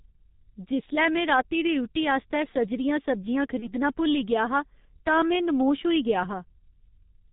जिसलै में राती दी रुट्टी आस्तै सजरियां सब्जियां खरीदना भुल्ली गेआ हा तां में नमोश होई गेआ हा।